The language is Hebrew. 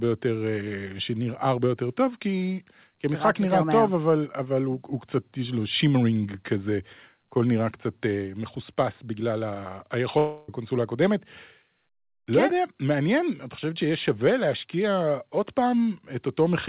יותר, אה, שנראה הרבה יותר טוב, כי, כי המשחק נראה טוב, מהם. אבל, אבל הוא, הוא קצת, יש לו שימרינג כזה, הכל נראה קצת אה, מחוספס בגלל ה, היכולות הקונסולה הקודמת. לא כן. לא יודע, מעניין, את חושבת שיהיה שווה להשקיע עוד פעם את אותו מחיר